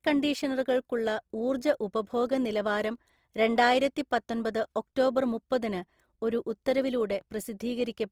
എയര്‍കണ്ടീഷനറുകള്‍ക്കുള്ള ഊർജ്ജ ഉപഭോഗ നിലവാരം രണ്ടായിരത്തി പത്തൊന്‍പത് ഒക്ടോബർ മുപ്പതിന് ഒരു ഉത്തരവിലൂടെ പ്രസിദ്ധീകരിക്കപ്പെട്ടു.